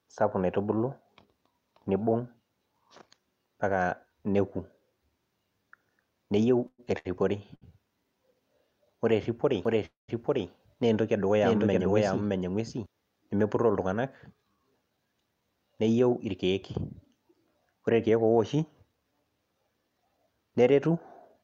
sapuk naitubulu nibung' mpaka neku neyieu eripore, ore eripore naa entoki edukuya amu menya ing'uesin nemepuroo iltung'anak neyieu neyieu ilkeek ore ilkeek ore ikeek oo woshi